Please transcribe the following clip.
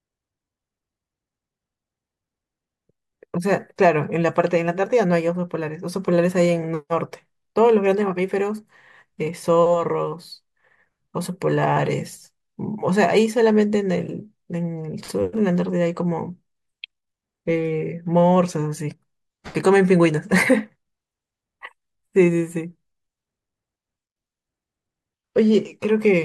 O sea, claro, en la parte de la Antártida no hay osos polares. Osos polares hay en el norte. Todos los grandes mamíferos, eh, zorros, osos polares. mm, O sea, ahí solamente en el, en el sur de la Antártida hay como eh, morsas así, que comen pingüinos. Sí, sí, sí. Oye, creo que